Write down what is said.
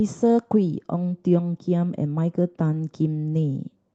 Melissa Kwee Ong Tiong Khiam and Michael Tan Kim Nei